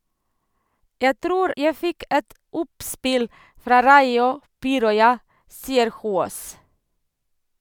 Jeg tror jeg fikk et oppspill fra Raio Piiroja, sier Hoås.